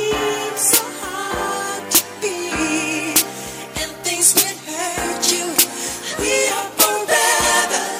that you